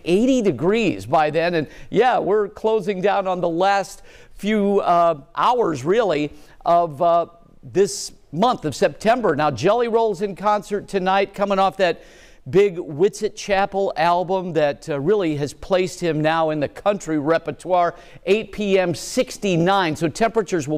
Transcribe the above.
80 degrees by then. And yeah, we're closing down on the last few uh, hours, really, of uh, this month of September. Now, Jelly Roll's in concert tonight, coming off that big Whitsitt Chapel album that uh, really has placed him now in the country repertoire. 8 p.m. 69, so temperatures will